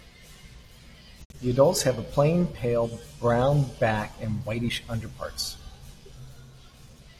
The adults have a plain pale brown back and whitish underparts.